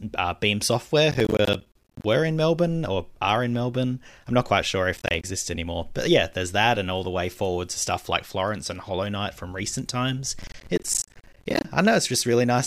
uh, Beam Software, who were were in Melbourne or are in Melbourne. I'm not quite sure if they exist anymore. But yeah, there's that, and all the way forward to stuff like Florence and Hollow Knight from recent times. It's yeah, I know it's just really nice